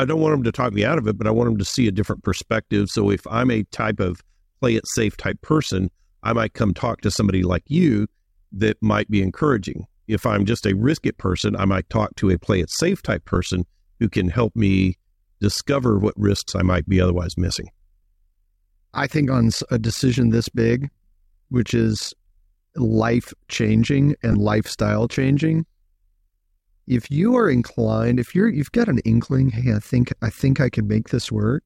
I don't want them to talk me out of it, but I want them to see a different perspective. So if I'm a type of play it safe type person, I might come talk to somebody like you that might be encouraging. If I'm just a risk it person, I might talk to a play it safe type person who can help me discover what risks I might be otherwise missing. I think on a decision this big, which is life changing and lifestyle changing, if you are inclined, if you're you've got an inkling, hey, I think I think I could make this work.